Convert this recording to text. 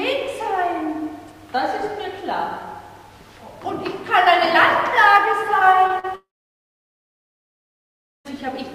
Weg sein. Das ist mir klar. Und ich kann deine Landlage sein. Schließlich habe ich